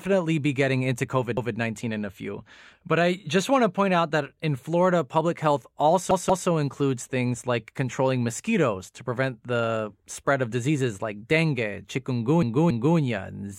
definitely be getting into COVID 19 in a few. But I just want to point out that in Florida, public health also includes things like controlling mosquitoes to prevent the spread of diseases like dengue, chikungunya, and